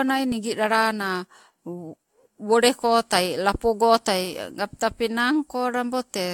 nigilalana, wolekotai lapo goita agabeta penna ko labo tee